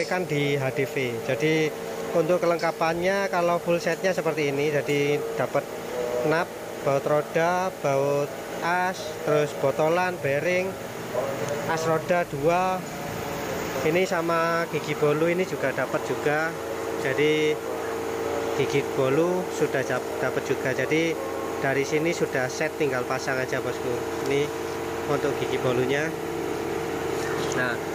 kan di HDV jadi untuk kelengkapannya kalau full setnya seperti ini jadi dapat nap baut roda baut as terus botolan bearing as roda dua ini sama gigi bolu ini juga dapat juga jadi gigit bolu sudah dapat juga jadi dari sini sudah set tinggal pasang aja bosku ini untuk gigi bolunya nah